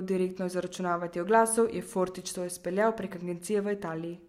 direktno zaračunavati oglasov, je Fortič to izpeljal prek agencije v Italiji.